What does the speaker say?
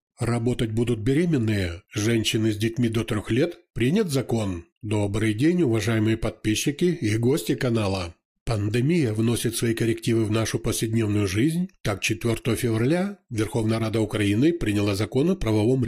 Работать будут беременные, женщины с детьми до трех лет, принят закон. Добрый день, уважаемые подписчики и гости канала. Пандемия вносит свои коррективы в нашу повседневную жизнь. Так, 4 февраля Верховная Рада Украины приняла закон о правовом